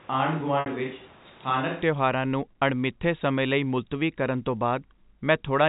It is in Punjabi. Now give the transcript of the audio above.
ਆਂਢ ਗੁਆਂਢ ਵਿੱਚ ਸਥਾਨਕ ਤਿਉਹਾਰਾਂ ਨੂੰ ਅਣਮਿੱਥੇ ਸਮੇਂ ਲਈ ਮੁਲਤਵੀ ਕਰਨ ਤੋਂ ਬਾਅਦ ਮੈਂ ਥੋੜ੍ਹਾ